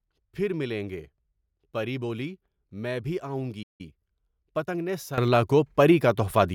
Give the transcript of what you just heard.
پھر ملیں گے۔ پری بولی، میں بھی آؤں گی۔ پتنگ نے سرلا کو پری کا تحفہ